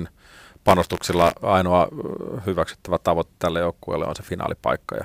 panostuksilla ainoa hyväksyttävä tavoite tälle joukkueelle on se finaalipaikka. Ja,